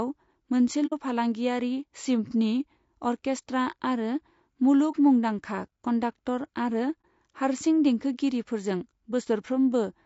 मोनसेल' फालांगियारि symphony orchestra आरो मुलुग मुंदांखा कन्डाक्टर आरो हारसिं देंखोगिरिफोरजों बोसोरफ्रोमबो